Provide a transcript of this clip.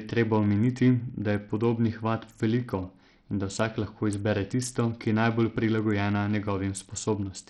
treba omeniti, da je podobnih vadb veliko in da vsak lahko izbere tisto, ki je najbolj prilagojena njegovim sposobnostim.